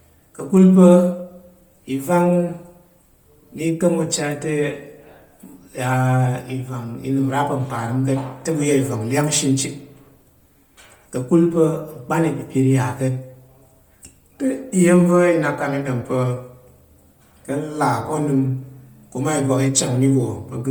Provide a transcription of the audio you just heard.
ka̱kul pa̱, ivang mi chang ocha te i yan i nəm nra pa̱ mparəm kate ɓu ya ivang lyangshi chit ka̱kul pa̱ kpan ipipir ya ka̱t, te iya̱m va̱ i nak kang mi ɗom pa̱ ka̱ nlà ko nəm ki ma igwak i chang mi ko pa